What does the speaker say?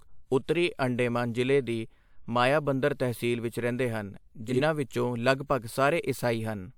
ਉੱਤਰੀ ਅੰਡੇਮਾਨ ਜ਼ਿਲ੍ਹੇ ਦੀ ਮਾਯਾਬੰਦਰ ਤਹਿਸੀਲ ਵਿੱਚ ਰਹਿੰਦੇ ਹਨ, ਜਿਨ੍ਹਾਂ ਵਿੱਚੋਂ ਲਗਭਗ ਸਾਰੇ ਈਸਾਈ ਹਨ।